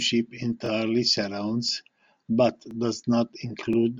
Township entirely surrounds, but does not include,